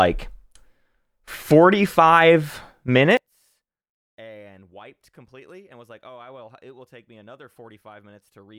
like 45 minutes and wiped completely and was like, "Oh, I will it will take me another 45 minutes to